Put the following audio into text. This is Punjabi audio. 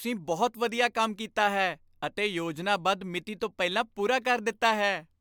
ਤੁਸੀਂ ਬਹੁਤ ਵਧੀਆ ਕੰਮ ਕੀਤਾ ਹੈ ਅਤੇ ਯੋਜਨਾਬੱਧ ਮਿਤੀ ਤੋਂ ਪਹਿਲਾਂ ਪੂਰਾ ਕਰ ਦਿੱਤਾ ਹੈ।